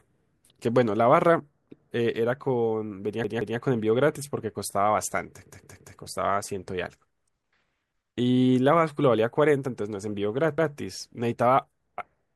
que, bueno, la barra eh, era con, venía con envío gratis porque costaba bastante, costaba ciento y algo. Y la báscula valía 40 entonces no es envío gratis. Necesitaba